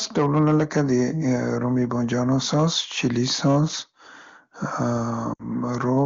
ډولنه لکه د رومي بانجانو ساس، چیلي ساس، ا ا، رب،